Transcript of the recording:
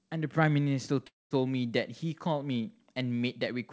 and the Prime Minister told me that he called me and made that request